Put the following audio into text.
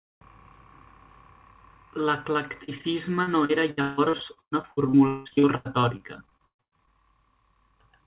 L'eclecticisme no era llavors una formulació retòrica.